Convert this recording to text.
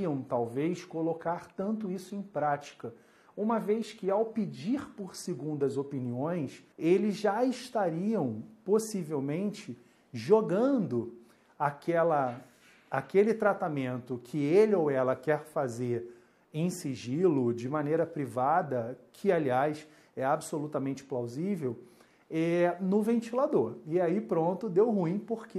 talvez colocar tanto isso em prática, uma vez que ao pedir por segundas opiniões, eles já estariam possivelmente jogando aquela, aquele tratamento que ele ou ela quer fazer em sigilo, de maneira privada, que aliás é absolutamente plausível, é, no ventilador. E aí pronto, deu ruim, porque